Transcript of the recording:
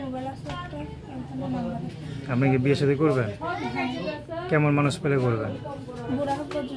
আপনি কি বিয়ে সাথে করবেন কেমন মানুষ পেলে করবেন